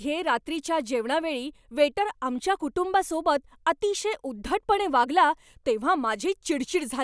रात्रीच्या जेवणावेळी वेटर आमच्या कुटुंबासोबत अतिशय उद्धटपणे वागला तेव्हा माझी चिडचिड